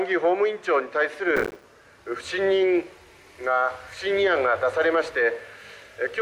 議院法務委員長に対する不信任が不信任案が出されまして